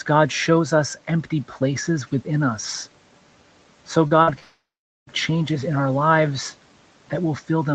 God shows us empty places within us. So God can changes in our lives that will fill them